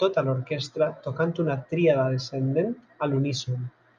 tota l'orquestra tocant una tríada descendent a l'uníson.